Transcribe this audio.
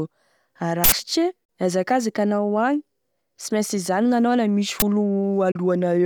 araha satria hiazakazaky anao agny sy mainsy hizanony anao la misy olo alohanay